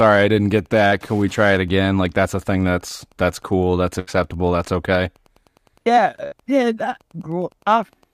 sorry I didn't get that. Can we try it again? Like that's a thing that's that's cool. That's acceptable. That's okay. Yeah, yeah. That, I've